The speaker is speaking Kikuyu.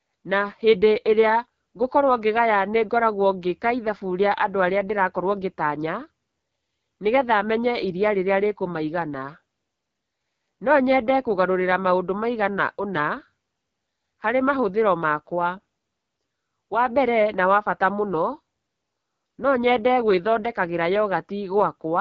Na hĩndĩ ĩrĩa ngũkorwo ngĩgaya nĩngoragwo ngĩka ithabu rĩa andũ arĩa ndĩrakorwo ngĩtanya, nĩgetha menye iria rĩrĩa rĩkũmaigana. No nyende kũgarũrĩra maũndũ maigana ũna, harĩ mahũthĩro makwa. Wambere na wa bata mũno, no nyende gwĩthondekagĩra yogati gwakwa,